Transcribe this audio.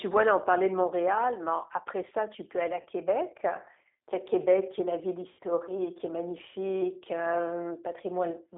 Tu vois, là, on parlait de Montréal, mais après ça, tu peux aller à Québec. Tu sais, Québec, qui est la ville historique, qui est magnifique, euh, patrimoine